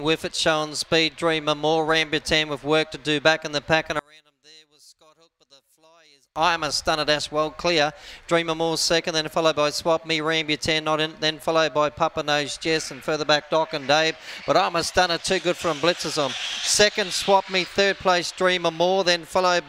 With it showing speed, Dreamer more. Rambutan with work to do back in the pack and around him there was Scott Hook, but the fly is I'm a Stunner as well clear. Dreamer more second, then followed by Swap Me, Rambutan not in, then followed by Papa Nose Jess and further back Doc and Dave. But I'm a Stunner too good from Blitzers on. Second Swap Me, third place Dreamer more, then followed